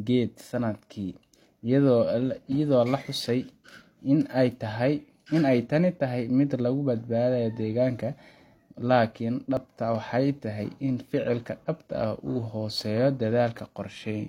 geed sanadkiiba, iyadoo la xusay in ay tani tahay mid lagu badbaadinayo deegaanka. Laakiin dhabta ah waxay tahay in ficilka dhabta ah uu ka hooseeyo hadalka iyo